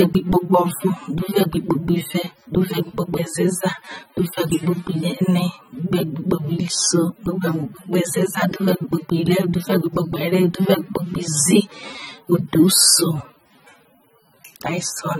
gbe ovo udhe ive gbo ikpe gbe esa udhe ive gbe ikpe gbo ezeza udhe ive ikpe gbo ene udhe me gbe ikpe gbe ezeza udhe ive gbe ikpe ghe eree udhe ive gbe ikpe gbe izii udhe iso that is